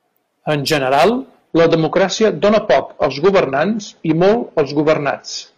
En general, la democràcia dóna poc als governants i molt als governats.